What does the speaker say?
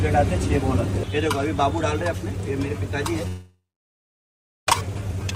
plate आते हैं छः बॉल आते हैं ये देखो अभी बाबू डाल रहे हैं अपने ये मेरे पिताजी है